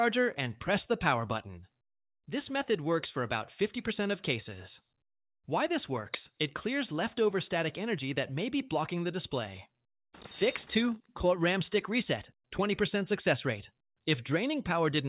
charger and press the power button. This method works for about 50% of cases. Why this works, it clears leftover static energy that may be blocking the display. Fix 2 Core RAM Stick Reset, 20% success rate. If draining power didn't